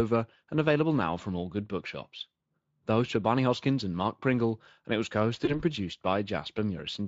Dover and available now from all good bookshops. The hosts were Barney Hoskyns and Mark Pringle, and it was co hosted produced by Jasper Murison